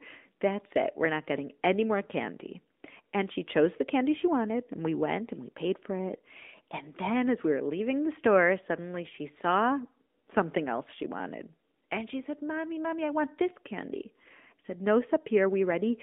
that's it. We're not getting any more candy. And she chose the candy she wanted, and we went and we paid for it. And then as we were leaving the store, suddenly she saw something else she wanted. And she said, Mommy, Mommy, I want this candy. I said, No, Sapir, we already